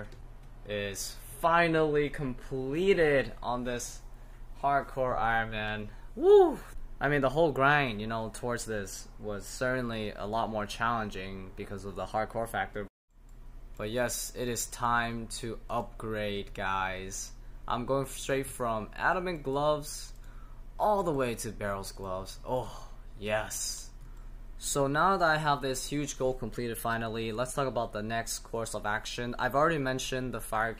is finally completed on this hardcore Ironman. Woo! I mean, the whole grind, you know, towards this was certainly a lot more challenging because of the hardcore factor. But yes, it is time to upgrade, guys. I'm going straight from adamant gloves all the way to barrows gloves. Oh, yes. So now that I have this huge goal completed finally, let's talk about the next course of action. I've already mentioned the fire